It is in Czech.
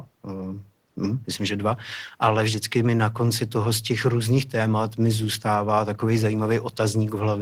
eh, hm, myslím, že dva, ale vždycky mi na konci toho z těch různých témat mi zůstává takový zajímavý otazník v hlavě.